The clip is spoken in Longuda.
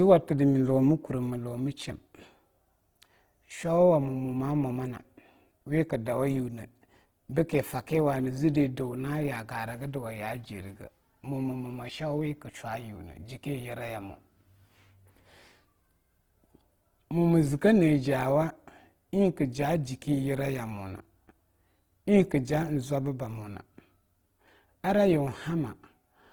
mzwar tda mlu wama kurem, mluwama sheam, shwawa wamo mo mawa mana we kdawayune bke fakiwa nzde dwa na ya ka araga dwa a ya jirege, mo mmwama shwawa we kshayune jki yira ya mo, mo mzke nijawa eingbei kje jki yira yamona, eing kja zwabba mona, ar'a yunhama